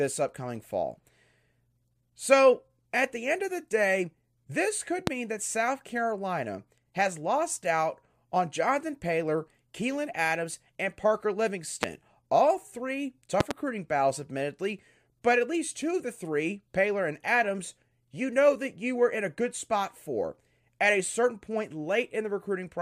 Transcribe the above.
this upcoming fall. So, at the end of the day, this could mean that South Carolina has lost out on Jonathan Paylor, Keelan Adams, and Parker Livingston. All three tough recruiting battles, admittedly, but at least two of the three, Paylor and Adams, you know that you were in a good spot for at a certain point late in the recruiting